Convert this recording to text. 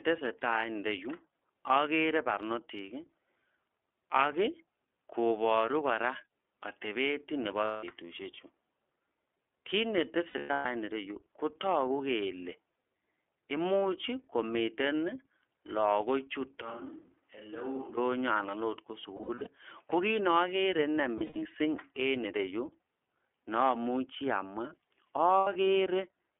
netesetai en ireyu ogere barnotik iih ak iih koboru kora otebet nebo betushechu, kiit netesetai en ireyu otogu kele imuuch iih komiten lagok chuton eleuu ndonyo anan ko suguul iih, ko kit neogere inei mising en ireyu neomuchi amwa ogere